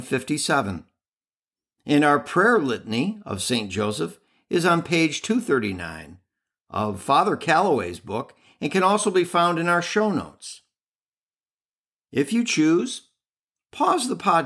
157. And our prayer litany of St. Joseph is on page 239 of Father Calloway's book and can also be found in our show notes. If you choose, pause the